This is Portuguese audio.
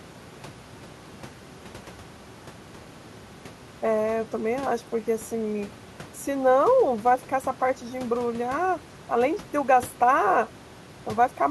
É, eu também acho, porque assim, se não, vai ficar essa parte de embrulhar, além de eu gastar, vai ficar